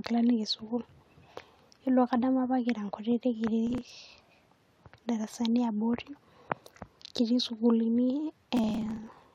Enkilanik esukuul Yielo kadamu apa kira enkutitik kitii idarasani eabori, kitii esukuuluni